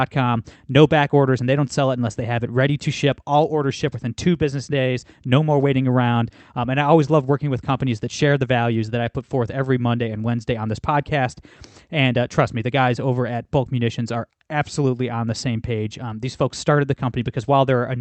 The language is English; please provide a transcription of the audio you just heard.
No back orders, and they don't sell it unless they have it ready to ship. All orders ship within two business days. No more waiting around. Um, and I always love working with companies that share the values that I put forth every Monday and Wednesday on this podcast. And uh, trust me, the guys over at Bulk Munitions are absolutely on the same page. Um, these folks started the company because while there are a